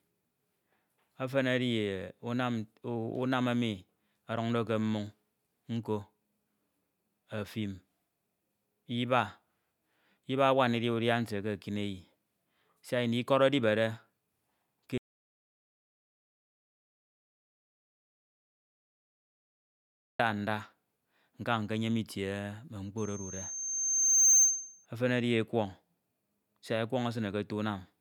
Efe edi unan n, unam emi ọduñde ke mmoñ nko, efin Iba, Ibak awak ndidia udia nsie ke ekineyi siak lni lkọd edibede ke ndidahada nka nyem itie mme mkpo oro odude. Efen edi ekwọñ siak ekwọñ esine ke otie enam.